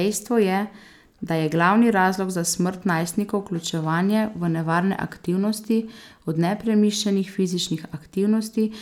Dejstvo je, da je glavni razlog za smrt najstnikov vključevanje v nevarne aktivnosti, od nepremišljenih fizičnih aktivnosti